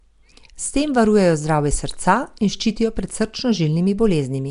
S tem varujejo zdravje srca in ščitijo pred srčno žilnimi boleznimi.